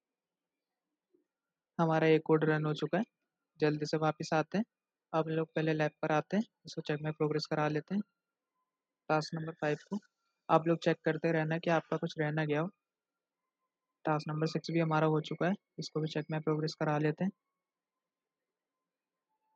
हमारा एक code run हो चुका है जल्दी से वापस आते हैं अब लोग पहले लैब पर आते हैं इसको चेक में प्रोग्रेस करा लेते हैं टास्क नंबर फाइव को आप लोग चेक करते रहना कि आपका कुछ रहना गया हो टास्क नंबर सिक्स भी हमारा हो चुका है इसको भी चेक में प्रोग्रेस करा लेते हैं